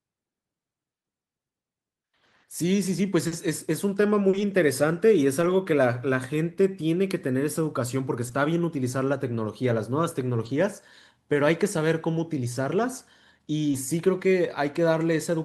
Sí, sí, sí, pues es, es, es un tema muy interesante y es algo que la, la gente tiene que tener esa educación porque está bien utilizar la tecnología, las nuevas tecnologías, pero hay que saber cómo utilizarlas y sí creo que hay que darle esa